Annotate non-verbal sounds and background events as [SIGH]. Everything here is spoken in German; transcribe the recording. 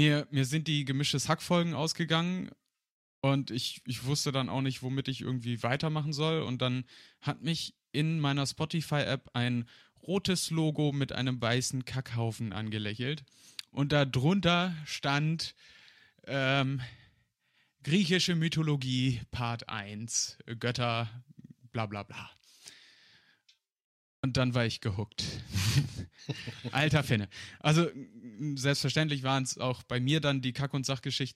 mir, mir sind die gemischtes Hackfolgen ausgegangen und ich, ich wusste dann auch nicht, womit ich irgendwie weitermachen soll. Und dann hat mich in meiner Spotify-App ein rotes Logo mit einem weißen Kackhaufen angelächelt. Und darunter stand ähm, griechische Mythologie Part 1, Götter, bla bla bla. Und dann war ich gehuckt. [LAUGHS] Alter Finne. Also selbstverständlich waren es auch bei mir dann die Kack- und Sachgeschichten,